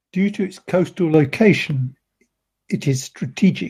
Due to its coastal location, it is strategically